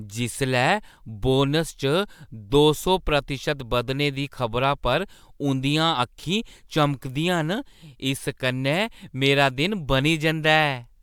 जिसलै बोनस च दो सौ प्रतिशत बधने दी खबरा पर उंʼदियां अक्खीं चमकदियां न, इस कन्नै मेरा दिन बनी जंदा ऐ ।